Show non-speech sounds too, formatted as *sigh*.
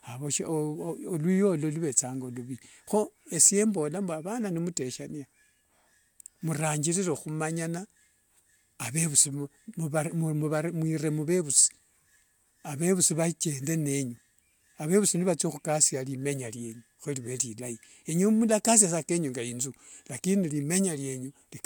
*hesitation* luya olo luvetsanga oluvi ho esye mbola mbu avana nimteshania mrangirire humanyana *hesitation* muiire muvevusi, avevusi vachende nenyu, avevusi nivatsohukasya rimenya rienyu huriverilayi, enywe mulakasya sa akenyu nge inzu lakini rimenya rienyu